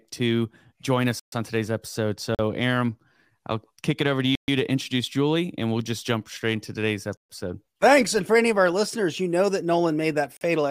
to join us on today's episode. So, Aaron, I'll kick it over to you to introduce Julie, and we'll just jump straight into today's episode. Thanks. And for any of our listeners, you know that Nolan made that fatal